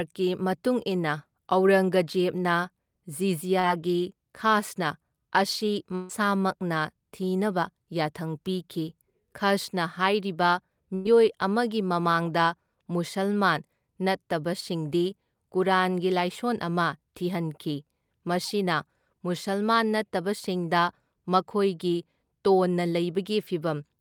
ꯃꯇꯨꯡ ꯏꯟꯅ, ꯑꯧꯔꯪꯒꯖꯦꯕꯅ ꯖꯤꯖ꯭ꯌꯥꯒꯤ ꯈꯥꯁꯅ ꯑꯁꯤ ꯃꯁꯥꯃꯛꯅ ꯊꯤꯅꯕ ꯌꯥꯊꯪ ꯄꯤꯈꯤ, ꯈꯁꯅ ꯈꯥꯏꯔꯤꯕ ꯃꯤꯑꯣꯏ ꯑꯃꯒꯤ ꯃꯃꯥꯡꯗ ꯃꯨꯁꯜꯃꯥꯟ ꯅꯠꯇꯕꯁꯤꯡꯗꯤ ꯀꯨꯔꯥꯟꯒꯤ ꯂꯥꯏꯁꯣꯟ ꯑꯃ ꯊꯤꯍꯟꯈꯤ, ꯃꯁꯤꯅ ꯃꯨꯁꯜꯃꯥꯟ ꯅꯠꯇꯕꯁꯤꯡꯗ ꯃꯈꯣꯏꯒꯤ ꯇꯣꯟꯅ ꯂꯩꯕꯒꯤ ꯐꯤꯚꯝ